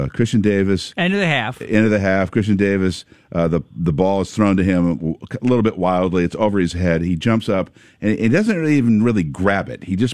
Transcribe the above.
uh, Christian Davis. End of the half. End of the half. Christian Davis. Uh, the the ball is thrown to him a little bit wildly. It's over his head. He jumps up and he doesn't really even really grab it. He just